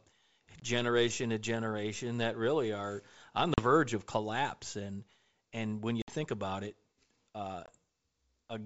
generation to generation, that really are on the verge of collapse. And and when you think about it, uh, a